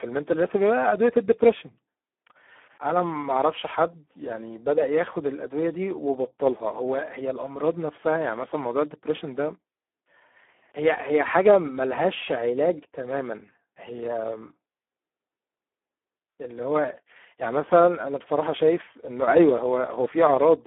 المنتال هيلث بيبقى أدوية الدبريشن أنا ما أعرفش حد يعني بدأ ياخد الأدوية دي وبطلها هو هي الأمراض نفسها يعني مثلا موضوع الدبريشن ده هي هي حاجة ملهاش علاج تماما هي اللي هو يعني مثلا انا بصراحه شايف انه ايوه هو هو في اعراض